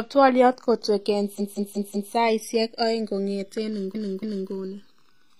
twolyot kotwek en saigiek oeng kongeten inguni